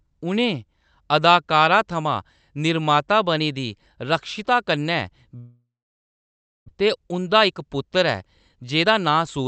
उʼनें अदाकारा थमां निर्माता बनी दी रक्षिता कन्नै ते उंʼदा इक पुत्तर ऐ जेह्‌दा नांऽ